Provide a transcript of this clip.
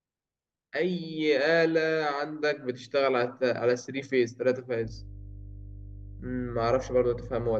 أي آلة عندك بتشتغل على الت- على 3 فيز 3 فيز مم، معرفش برضه تفهمه ولا